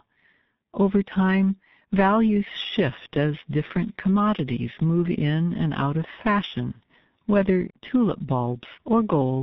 Over time, values shift as different commodities move in and out of fashion, whether tulip bulbs or gold